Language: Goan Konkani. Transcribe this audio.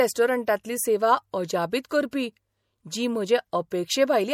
रेस्टॉरंटांतली सेवा अजापित करपी, जी म्हजे अपेक्षेभायली